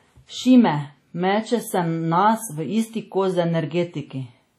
Šime: 'Meče se nas v isti koš z energetiki.